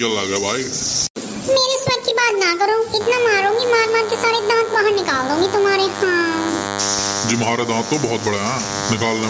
अलग है भाई मेरे स्वाग की बात ना करो इतना मारूंगी मार मार के सारे दांत बाहर निकाल दूंगी तुम्हारे हाँ जी हमारे दांत तो बहुत बड़े हैं निकालने